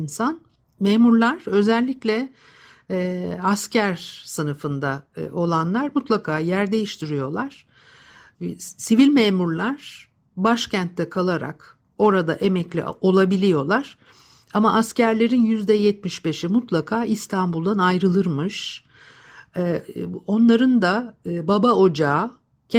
insan. Memurlar özellikle e, asker sınıfında olanlar mutlaka yer değiştiriyorlar. Sivil memurlar başkentte kalarak orada emekli olabiliyorlar. Ama askerlerin %75'i mutlaka İstanbul'dan ayrılırmış. Onların da baba ocağı